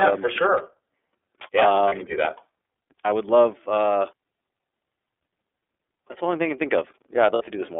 yeah, for sure. Yeah, I can um, do that. I would love, uh, that's the only thing I can think of. Yeah, I'd to do this